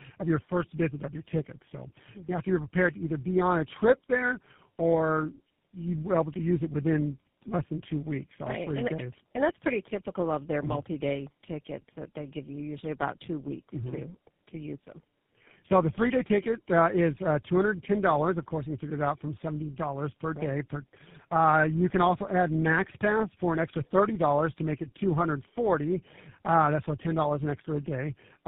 of your first visit of your ticket. So mm-hmm. you have to be prepared to either be on a trip there or you be able to use it within less than two weeks, all right. three and days. and that's pretty typical of their mm-hmm. multi-day tickets that they give you, usually about two weeks mm-hmm. to to use them. So the three day ticket uh, is uh, $210. Of course, you can figure it out from $70 per right. day. Per, uh, you can also add Max Pass for an extra $30 to make it $240. Uh, that's about $10 an extra a day.